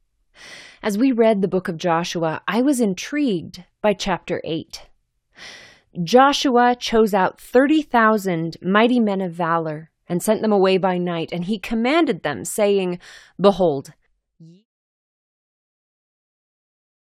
As we read the book of Joshua, I was intrigued by chapter 8. Joshua chose out 30,000 mighty men of valor and sent them away by night. And he commanded them, saying, Behold, ye shall lie in wait against the city, even